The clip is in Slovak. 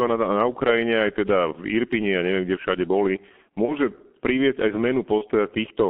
na, na Ukrajine, aj teda v Irpini a ja neviem, kde všade boli, môže priviesť aj zmenu postoja týchto